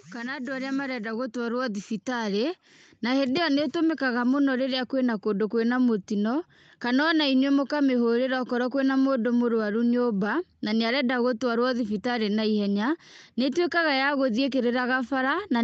kana andũ arĩa marenda gũtwarwo thibitarĩ, na hĩndĩ ĩ yo nĩtũmĩkaga mũno hĩndĩ ĩrĩa kwĩna kũndũ kwĩ na mũtino kana o na inyuĩ mũkamĩhũrĩra akorwo kwĩ na mũndũ mũrũaru nyũmba nanĩarenda gũtũarwo thibitarĩ na ihenya , nĩĩtuĩkaga ya gũthiĩ ĩkĩrĩraga bara